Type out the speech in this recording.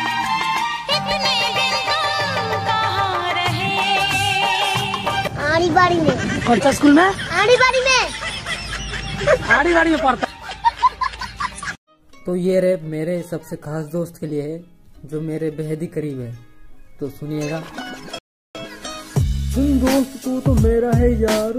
आड़ीबाड़ी में कौन सा स्कूल में आड़ीबाड़ी में आड़ीबाड़ी में पढ़ता तो ये रेप मेरे सबसे खास दोस्त के लिए है जो मेरे बेहद ही करीब है तो सुनिएगा सुन दोस्त तू तो मेरा है यार